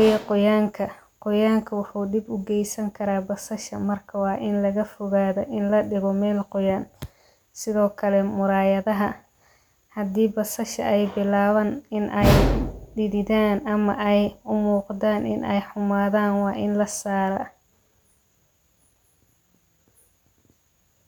qoyaanka qoyaanka wuxuu dhib ugeysan karaa basasha marka waa in laga fogaado in ladhigo meel qoyan sido kale muraayadaha hadii ay basasha bilaaban in ay dhididan ama ay umuuqdan in ay xumaadan waa in lasaara.